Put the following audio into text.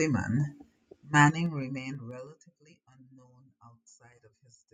Assemblyman, Manning remained relatively unknown outside of his